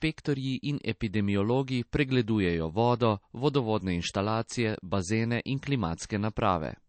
Inšpektorji in epidemiologi pregledujejo vodo, vodovodne inštalacije, bazene in klimatske naprave.